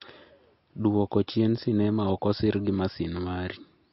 dwoko chien sinema ok osir gi masin mari